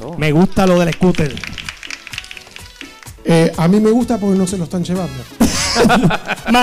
Me gusta lo del scooter. Eh, a mí me gusta porque no se lo están llevando.